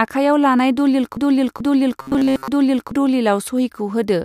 आखायाव लानाय दलीलखौ दलीलाव सहीखौ होदो.